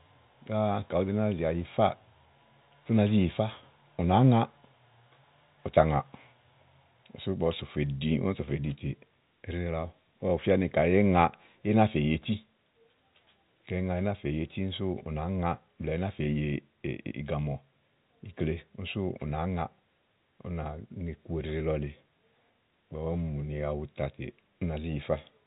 úni ka ùú do ná zi ayifáà, tè ù nàá zí yifá ú nàá ŋa ùtà ŋà ígbɔ ù fía ni káyi èé ŋa yá éyi nàáa fè yè ití. Kíni sú ú nàá ŋa kayi èé ŋa é ná fè yè ití, blɛ̀ɛ éyi nàa fè yè gàmɔ̀ sú ù nàá ŋa igbɔ úni ŋè eɖeɖe lɔ lèe úni ta ètè ú nà yifá.